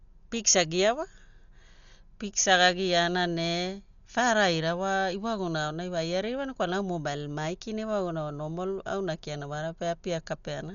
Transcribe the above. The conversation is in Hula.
piksa gia wa. Piksa gagiana ne vaaraira wa iwaguna aonai wa ai aririwana kwalana au mobile maikina iwaguna wa normal auna kiana wara pe apiakapeana.